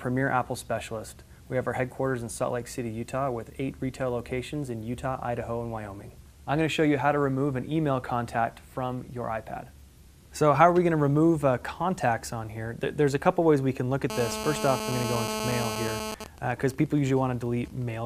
premier Apple specialist. We have our headquarters in Salt Lake City, Utah, with eight retail locations in Utah, Idaho, and Wyoming. I'm going to show you how to remove an email contact from your iPad. So how are we going to remove uh, contacts on here? There's a couple ways we can look at this. First off, I'm going to go into mail here because uh, people usually want to delete mail